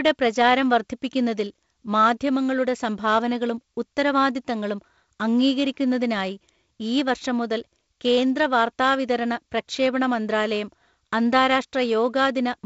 പ്രചാരം വര്ദ്ധിപ്പിക്കുന്നതില്‍ മാധ്യമങ്ങളുടെ സംഭാവനകളും ഉത്തരവാദിത്തങ്ങളും അംഗീകരിക്കുന്നതിനായി ഈ വര്‍ഷം മുതല്‍ കേന്ദ്ര വാര്ത്താവിതരണ പ്രക്ഷേപണ മന്ത്രാലയം അന്താരാഷ്ട്ര യോഗാ ദിന